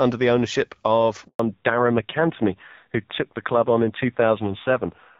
under the ownership of one Darragh MacAnthony, who took the club on in 2007